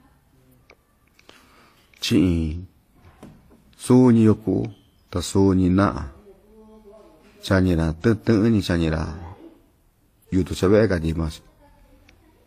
chi'in suuñi yo'o ku'u ta suñi na'a chañi‑ra tɨ'ɨn tɨ'ɨn‑ñi chañi‑ra yutun cha'a ve'e katyi maa‑chi